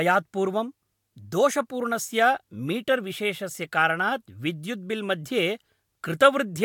पूर्वं दोषपूर्णस्य मीटर्विशेषस्य कारणात् विद्युत् बिल् मध्ये कृतवृद्ध्या